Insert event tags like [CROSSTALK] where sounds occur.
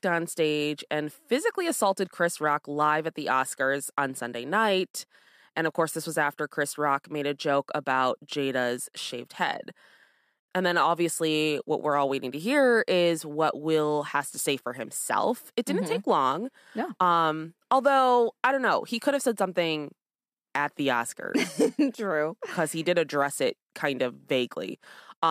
on stage and physically assaulted Chris Rock live at the Oscars on Sunday night. And of course, this was after Chris Rock made a joke about Jada's shaved head. And then obviously, what we're all waiting to hear is what Will has to say for himself. It didn't mm-hmm. take long. No. Um, although, I don't know, he could have said something at the Oscars. [LAUGHS] True. Because he did address it kind of vaguely.